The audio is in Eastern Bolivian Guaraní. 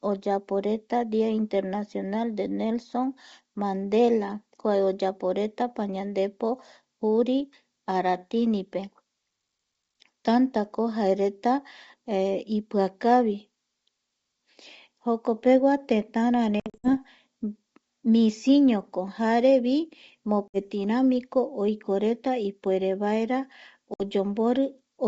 oyaporeta dia internacional de Nelson mandela kua oyaporeta pañandepo juri aratinipe tantako jaereta ipiakavi jokopegua tetarareta misiñoko jare vi mopeti ramiko oikoreta ipuere vaera oyombori